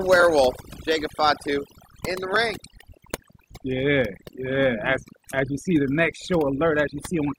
werewolf, Jacob Fatu, in the ring. Yeah, yeah. As as you see the next show alert, as you see on